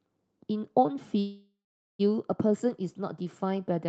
in own field a person is not defined by their